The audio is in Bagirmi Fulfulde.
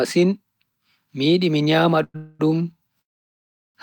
masin, mi yidi mi nyama dum